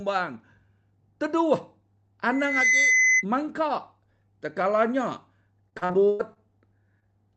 gelombang. Teduh, anang agik mangka. Tekalanya kabut.